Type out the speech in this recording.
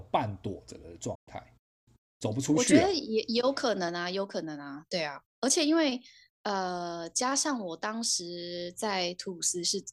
半躲着的状态，走不出去。我觉得也有可能啊，有可能啊，对啊，而且因为呃，加上我当时在土司是